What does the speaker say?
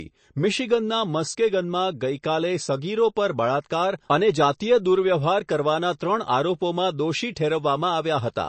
મિશિગનના મસ્કેગનમાં ગઈકાલે સગીરો પર બળાત્કાર અને જાતીય દુર્વ્યવહાર કરવાના ત્રણ આરોપોમાં દોષી ઠેરવવામાં આવ્યા હતા.